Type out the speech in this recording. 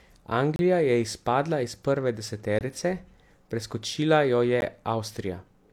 Anglija je izpadla iz prve deseterice, preskočila jo je Avstrija.